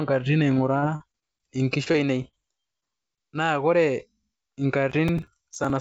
oonkatitin aing'uraa inkishu ainei. Naa kore inkatitin sani